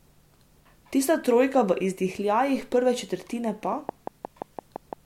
Tista trojka v izdihljajih prve četrtine pa...